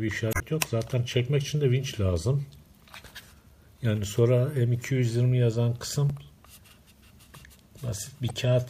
bir işaret yok. Zaten çekmek için de vinç lazım. Yani sonra M220 yazan kısım basit bir kağıt